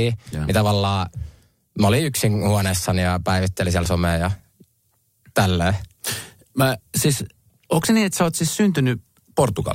Ja. Niin tavallaan mä olin yksin huoneessani ja päivittelin siellä somea ja tälleen. Mä siis, onko se niin, että sä oot siis syntynyt Portugalissa?